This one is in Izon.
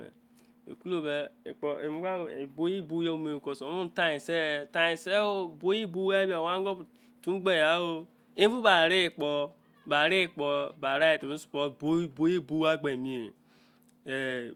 kulobe kpo, bobo amene times tu gbesha o. be an̄ye kpo ba ari ye- kpo.